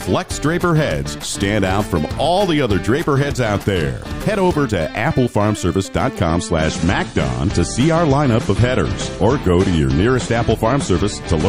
flex draper heads stand out from all the other draper heads out there. Head over to applefarmservice.com slash MacDon to see our live lineup of headers or go to your nearest Apple Farm Service to